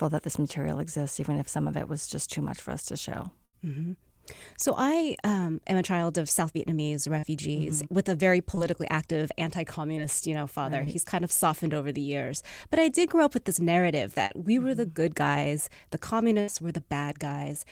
that this material exists, even if some of it was just too much for us to show. Mm-hmm. So I um, am a child of South Vietnamese refugees mm-hmm. with a very politically active anti-communist, you know, father. Right. He's kind of softened over the years. But I did grow up with this narrative that we were the mm-hmm. good guys, the communists were the bad guys.